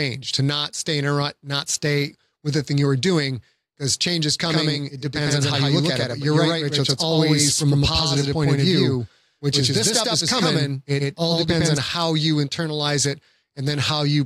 change, to not stay in a rut, not stay with the thing you were doing because change is coming. It depends on how you look at it. But you're right, Rich. It's always from a positive point of view, which is this stuff is coming. It all depends on how you internalize it and then how you